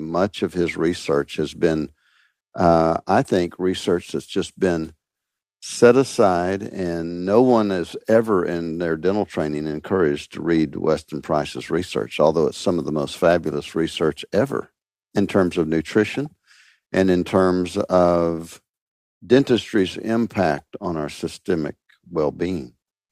much of his research has been, uh, I think, research that's just been set aside, and no one is ever in their dental training encouraged to read Weston Price's research, although it's some of the most fabulous research ever in terms of nutrition and in terms of dentistry's impact on our systemic well being.